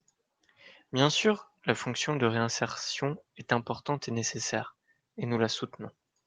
Bien sûr, la fonction de réinsertion est importante et nécessaire, et nous la soutenons.